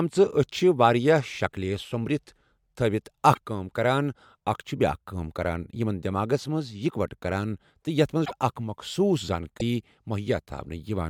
آمژٕ اچھہِ وارِیاہ شكلہٕ سومبرِتھ تھأوتھ كٲم كران ، اكھ چُھ بیاكھ کٲم کران، یمن دیماغس منز اِكوٹہٕ كران ، تہٕ یتھ منز اكھ مخصوٗص زانكٲری مہیار تھاونہٕ یوان۔